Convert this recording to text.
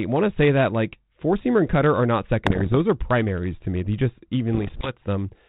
want to say that like Four seamer and cutter are not secondaries. Those are primaries to me. He just evenly splits them.